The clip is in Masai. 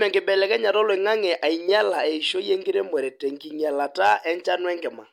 enkibelekenyata oloingange ainyiala eishoi enkiremore tenkinyialata enchan wenkima.